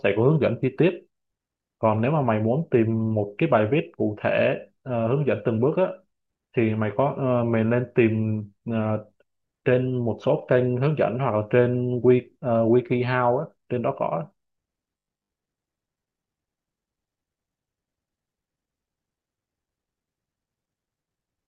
sẽ có hướng dẫn chi tiết còn nếu mà mày muốn tìm một cái bài viết cụ thể ờ, hướng dẫn từng bước á thì mày có ờ, mày nên tìm ờ, trên một số kênh hướng dẫn hoặc là trên Wi, ờ, WikiHow á trên đó có